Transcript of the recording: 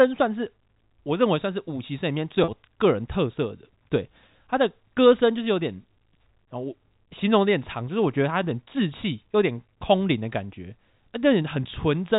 声算是我认为算是五骑士里面最有个人特色的，对他的歌声就是有点。然后我形容有点长，就是我觉得他有点稚气，有点空灵的感觉，那点很纯真、